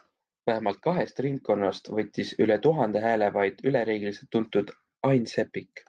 Vähemalt kahest ringkonnast võttis üle tuhande hääle vaid üleriigiliselt tuntud Ain Seppik.